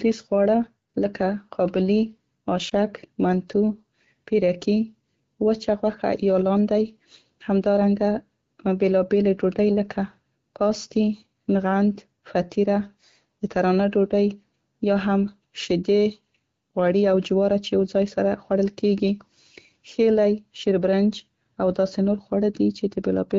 دودیز خواړه لکه، قابلي، اشک، منتو، پیرکي، وچه غوښه یا لاندی، همدارنګه بیلابیلې ډوډۍ، لکه پاستي، نغند، فتیره، د ترانه ډوډۍ، یا هم شیدې غوړي او جواره چې یو ځای سره خوړل کیګي، ښیلی، شیربرنج او داسې نور خواړه دي چې د بیلابیلو